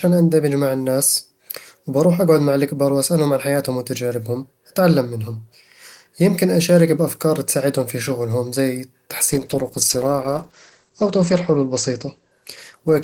أندمج مع الناس وبروح أقعد مع الكبار وأسألهم عن حياتهم وتجاربهم، وأتعلم منهم يمكن أشارك بأفكار تساعدهم في شغلهم، زي تحسين طرق الزراعة أو توفير حلول بسيطة